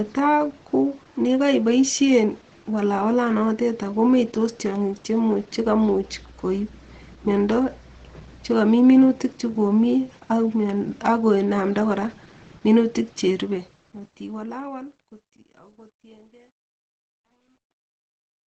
netai ko yekoiboisien walawalanoteta komeitos tiongik che kamuch koib miondo chekomi minutik chokomi ak kinamda kora minutik cherubei, kot iwalawal kotiengei ak minutik chemonomekei